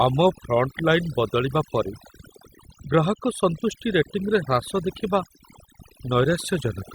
ଆମ ଫ୍ରଣ୍ଟଲାଇନ୍ ବଦଳିବା ପରେ ଗ୍ରାହକ ସନ୍ତୁଷ୍ଟି ରେଟିଂରେ ହ୍ରାସ ଦେଖିବା ନୈରାଶ୍ୟଜନକ।